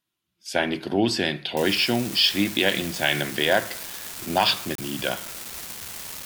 Seine große Enttäuschung schrieb er in seinem Werk "Nacht mit nieder.